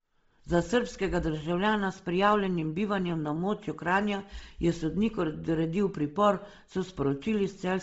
Za srbskega državljana s prijavljenim bivanjem na območju Kranja je sodnik odredil pripor, so sporočili s